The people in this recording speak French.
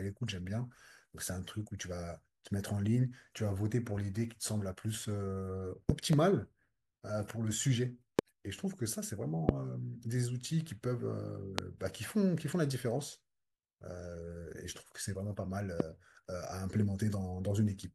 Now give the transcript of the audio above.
est cool, j'aime bien. Donc c'est un truc où tu vas te mettre en ligne, tu vas voter pour l'idée qui te semble la plus euh, optimale, euh, pour le sujet. Et je trouve que ça, c'est vraiment euh, des outils qui peuvent, euh, bah, qui font, qui font la différence. Euh, et je trouve que c'est vraiment pas mal euh, euh, à implémenter dans, dans une équipe.